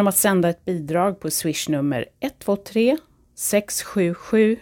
att sända ett bidrag på swishnummer 123 677